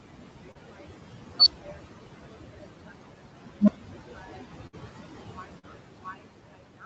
to do and like that you know there's a little bit of stress that could come this but why not why should i not